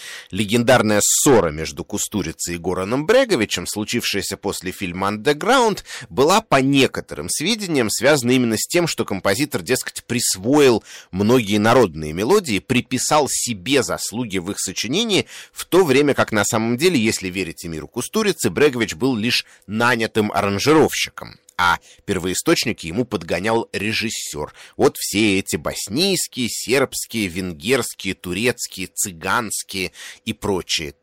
легендарная ссора между Кустурицей и Гораном Бреговичем, случившаяся после фильма «Underground», была, по некоторым сведениям, связана именно с тем, что композитор, дескать, присвоил многие народные мелодии, приписал себе заслуги в их сочинении, в то время как на самом деле, если верить Эмиру Кустурице, Брегович был лишь нанятым аранжировщиком а первоисточники ему подгонял режиссер. Вот все эти боснийские, сербские, венгерские, турецкие, цыганские и прочие